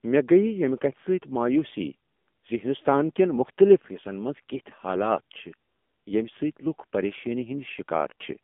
مےٚ گٔیۍ ییمِہ کتِھہ سۭتۍ مایوسی زِ ہندوستان کین مختلف حصن منز کِتھۍ حالات چھ ییمہ سۭتۍ لکھ پریشٲنی ہٕندۍ شکار چھ ۔